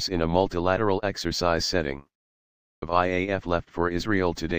in a multilateral exercise setting. of IAF left for Israel today